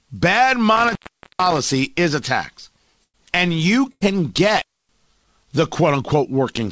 Bad monetary policy is a tax, and you can get the quote unquote working